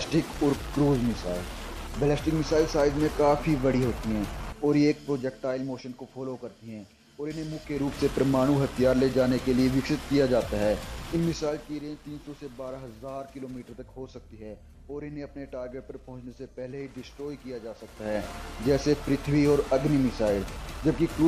ballistic और cruise missile ballistic missile size में काफ़ी बड़ी होती हैं और ये एक प्रोजेक्टाइल मोशन को फॉलो करती हैं और इन्हें मुख्य रूप से परमाणु हथियार ले जाने के लिए विकसित किया जाता है इन मिसाइल की रेंज 300 से 12000 किलोमीटर तक हो सकती है और इन्हें अपने टारगेट पर पहुंचने से पहले ही डिस्ट्रॉय किया जा सकता है जैसे पृथ्वी और अग्नि मिसाइल जबकि क्रूज